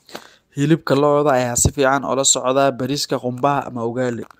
Hilibka lo'da ayaa si fiican ula socda bariiska qumbaha ama ugali.